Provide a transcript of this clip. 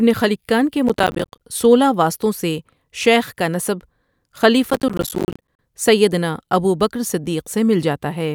ابن خلکان کے مطابق سولہ واسطوں سے شیخ کا نسب خلیفۃ الرسول سیدنا ابو بکر صدیق سے مل جاتا ہے ۔